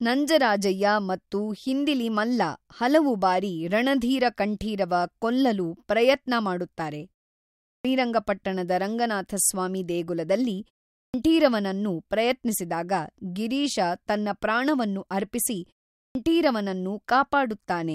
ನಂಜರಾಜಯ್ಯ ಮತ್ತು ಹಿಂದಿಲಿ ಮಲ್ಲ ಹಲವು ಬಾರಿ ರಣಧೀರ ಕಂಠೀರವ ಕೊಲ್ಲಲು ಪ್ರಯತ್ನ ಮಾಡುತ್ತಾರೆ ಶ್ರೀರಂಗಪಟ್ಟಣದ ರಂಗನಾಥಸ್ವಾಮಿ ದೇಗುಲದಲ್ಲಿ ಕಂಠೀರವನನ್ನು ಪ್ರಯತ್ನಿಸಿದಾಗ ಗಿರೀಶ ತನ್ನ ಪ್ರಾಣವನ್ನು ಅರ್ಪಿಸಿ ಕಂಠೀರವನನ್ನು ಕಾಪಾಡುತ್ತಾನೆ